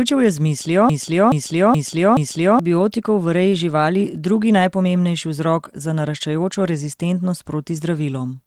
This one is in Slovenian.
je z mislijo, antibiotikov v reji živali drugi najpomembnejši vzrok za naraščajočo rezistentnost proti zdravilom.